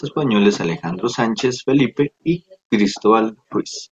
españoles Alejandro Sánchez Felipe y Cristóbal Ruiz.